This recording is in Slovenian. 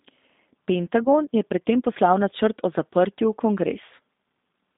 Pentagon je pred tem poslal načrt o zaprtju v kongres.